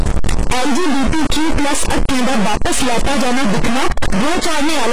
LGBTQ. Plus हक्कें दा बापस लैता जाना दिक्खना रोह् चाढ़ने